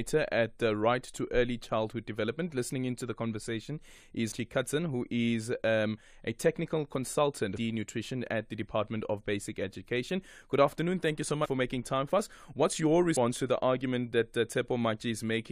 at the uh, Right to Early Childhood Development. Listening into the conversation is Laché Katzen, who is um, a technical consultant nutrition at the Department of Basic Education. Good afternoon. Thank you so much for making time for us. What's your response to the argument that uh, Tshepo is making